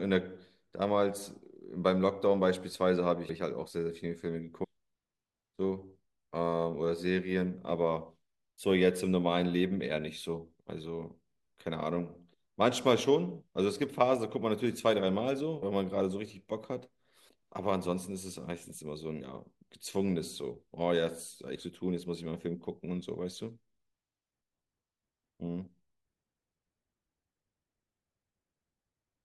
in der, damals beim Lockdown beispielsweise habe ich, ich halt auch sehr, sehr viele Filme geguckt, so, ähm, oder Serien, aber so jetzt im normalen Leben eher nicht so. Also, keine Ahnung. Manchmal schon. Also es gibt Phasen, da guckt man natürlich zwei, dreimal so, weil man gerade so richtig Bock hat. Aber ansonsten ist es meistens immer so ein, ja, gezwungenes so. Oh, jetzt, ich nichts zu tun, jetzt muss ich mal einen Film gucken und so, weißt du? Mhm.